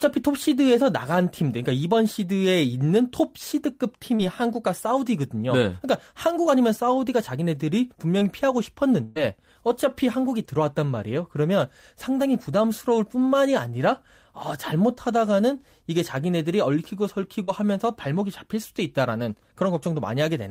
어차피 톱 시드에서 나간 팀들, 그러니까 이번 시드에 있는 톱 시드급 팀이 한국과 사우디거든요. 네. 그러니까 한국 아니면 사우디가 자기네들이 분명히 피하고 싶었는데 어차피 한국이 들어왔단 말이에요. 그러면 상당히 부담스러울 뿐만이 아니라 아, 잘못하다가는 이게 자기네들이 얽히고 설키고 하면서 발목이 잡힐 수도 있다라는 그런 걱정도 많이 하게